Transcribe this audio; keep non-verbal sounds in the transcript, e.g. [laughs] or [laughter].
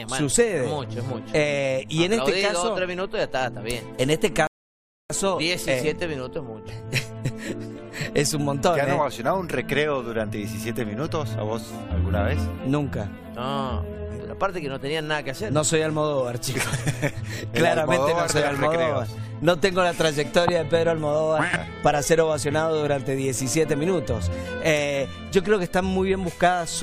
bien, Sucede. mucho, mucho. Eh, y en este caso. tres minutos ya está, está bien. En este caso. 17 eh, minutos es mucho. [laughs] es un montón. ¿Te han eh. ovacionado un recreo durante 17 minutos a vos alguna vez? Nunca. No. Aparte que no tenían nada que hacer. No soy Almodóvar, chicos. [laughs] [laughs] Claramente no soy Almodóvar. No tengo la trayectoria de Pedro Almodóvar para ser ovacionado durante 17 minutos. Eh, yo creo que están muy bien buscadas,